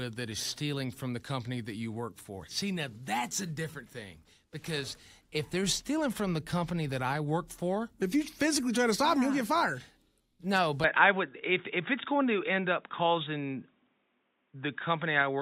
with that is stealing from the company that you work for? See, now that's a different thing because if they're stealing from the company that I work for. If you physically try to stop them, you'll get fired. No, but I would if if it's going to end up causing the company I work